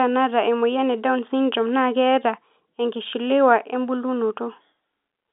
nata emoyian e down syndrome naa ketaa enkishiliwa embulunoto.